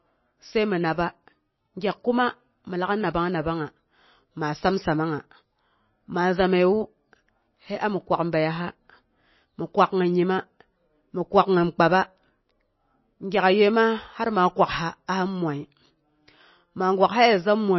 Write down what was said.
sai mi nabba. Gyak kuma mɨn lak nabang- nabangnga, ma samsamangnga, ma zamaəiwi, sai ami kwak bəiyaha, mi kwak gin nyima, mi kwakgin kpaba, gyakyəi ma har ma kwak'ha aham moi. Ma gwakhaye zam